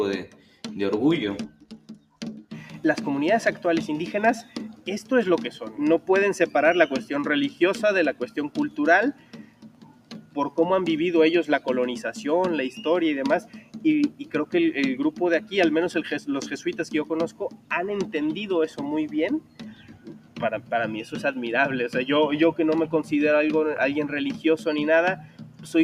de orgullo. Las comunidades actuales indígenas, esto es lo que son, no pueden separar la cuestión religiosa de la cuestión cultural, por cómo han vivido ellos la colonización, la historia y demás, y, creo que el, grupo de aquí, al menos el, los jesuitas que yo conozco, han entendido eso muy bien. Para, para mí eso es admirable. O sea, yo, yo que no me considero algo, alguien religioso ni nada, soy